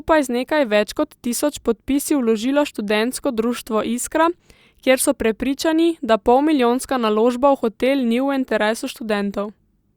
skupaj z nekaj več kot tisoč podpisi vložilo študentsko društvo Iskra, kjer so prepričani, da polmilijonska naložba v hotel ni v interesu študentov.